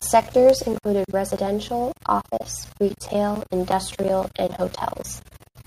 sectors include residential, office, retail, industrial, and hotels.